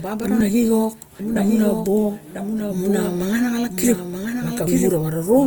babarat lamun a xixok laman apo laiaun a mangona xalop kirip kawimu rawa rorop